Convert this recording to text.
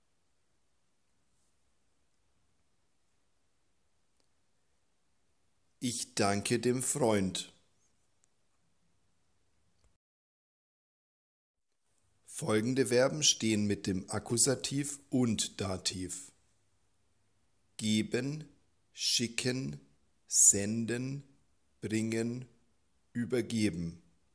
Ich danke dem Freund. Folgende Verben stehen mit dem Akkusativ und Dativ. Geben, schicken, senden, bringen, übergeben.